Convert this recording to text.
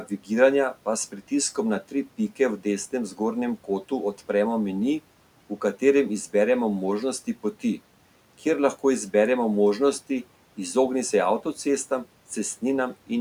navigiranja pa s pritiskom na tri pike v desnem zgornjem kotu odpremo meni, v katerem izberemo Možnosti poti, kjer lahko izberemo možnosti Izogni se avtocestam, cestninam